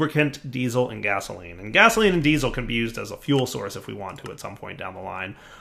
lubricant, diesel, and gasoline. And gasoline and diesel can be used as a fuel source if we want to at some point down the line,